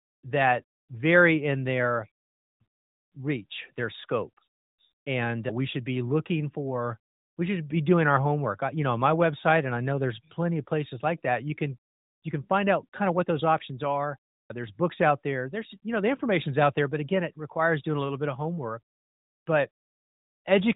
that vary in their reach, their scope. And we should be looking for, we should be doing our homework. You know, on my website, and I know there's plenty of places like that, you can you can find out kind of what those options are. There's books out there. There's, you know, the information's out there, but again, it requires doing a little bit of homework. But educating